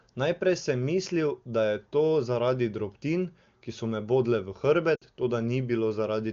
Najprej sem mislil, da je to zaradi drobtin, ki so me bodle v hrbet, toda ni bilo zaradi